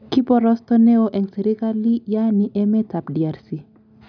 Kibarosto neoo en serkali raani en emet ab DRC